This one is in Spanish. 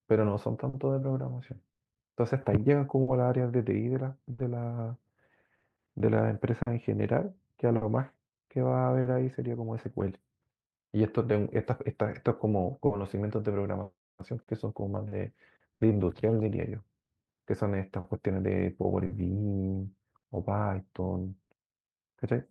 pero no son tanto de programación. Entonces, hasta ahí llegan como las áreas de TI de la, de la, de la empresa en general, que a lo más que va a haber ahí sería como SQL. Y estos, de- estas- estas- estos como conocimientos de programación que son como más de, de industrial, diría yo, que son estas cuestiones de Power BI o Python ¿cachai?